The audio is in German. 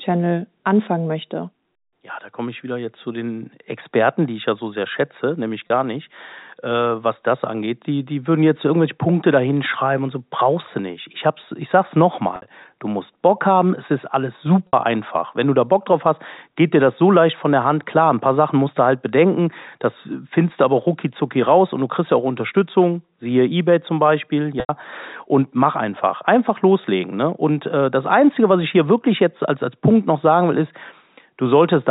Multichannel anfangen möchte? Ja, da komme ich wieder jetzt zu den Experten, die ich ja so sehr schätze, nämlich gar nicht äh, was das angeht. Die, die würden jetzt irgendwelche Punkte dahin schreiben und so, brauchst du nicht. Ich, hab's, ich sag's nochmal, du musst Bock haben, es ist alles super einfach. Wenn du da Bock drauf hast, geht dir das so leicht von der Hand. Klar, ein paar Sachen musst du halt bedenken, das findest du aber rucki raus und du kriegst ja auch Unterstützung, siehe Ebay zum Beispiel, ja. Und mach einfach, einfach loslegen. Ne? Und äh, das Einzige, was ich hier wirklich jetzt als, als Punkt noch sagen will, ist, du solltest